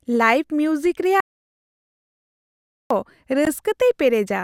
live music ᱨᱮᱭᱟᱜ ᱠᱚ ᱨᱟᱹᱥᱠᱟᱹᱛᱮᱭ ᱯᱮᱨᱮᱡᱟ